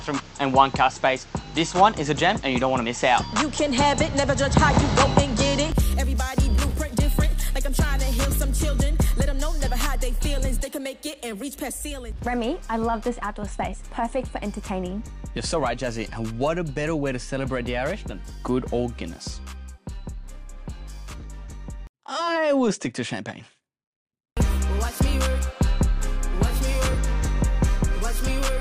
bathroom, and one car space. This one is a gem, and you don't want to miss out. You can have it, never judge how you go and get it. Everybody blueprint feelings, they can make it and reach past ceilings. Remy, I love this outdoor space, perfect for entertaining. You're so right, Jazzy, and what a better way to celebrate the Irish than good old Guinness. I will stick to champagne. Watch me work,